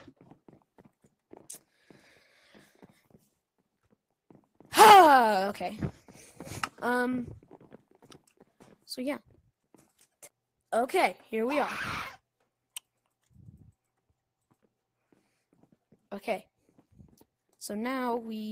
Ha! okay. Um. So yeah. Okay, here we are. Okay. So now we